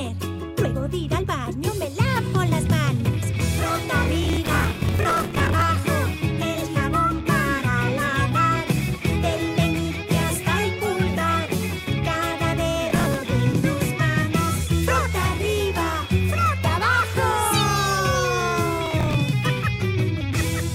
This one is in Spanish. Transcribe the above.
Luego de ir al baño me lavo las manos